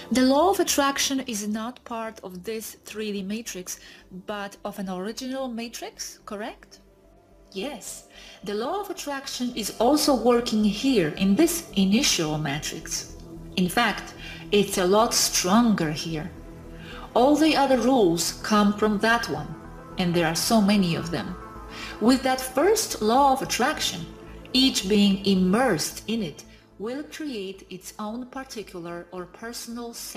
the law of attraction is not part of this 3D matrix, but of an original matrix, correct? Yes, the law of attraction is also working here in this initial matrix. In fact, it's a lot stronger here. All the other rules come from that one, and there are so many of them. With that first law of attraction, each being immersed in it will create its own particular or personal set